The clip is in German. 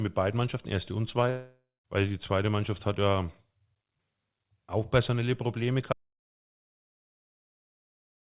mit beiden Mannschaften, erste und zweite, weil die zweite Mannschaft hat ja auch personelle Probleme gehabt,